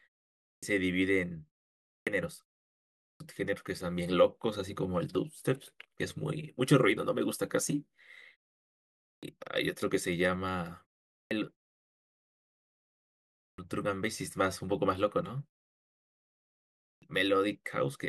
se divide en subgéneros. subgéneros que están bien locos, así como el dubstep, que es muy, mucho ruido, no me gusta casi. Y hay otro que se llama Mel, drum and bass, y es más, un poco más loco, ¿no? Melodic House, que